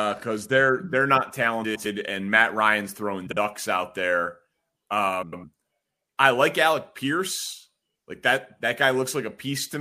because uh, they're they're not talented, and Matt Ryan's throwing ducks out there. Um, I like Alec Pierce, like that. That guy looks like a piece to